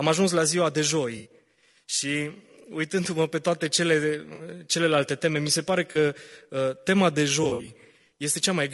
ajuns la ziua de joi și uitându-mă pe toate cele, celelalte teme, mi se pare că uh, tema de joi este cea mai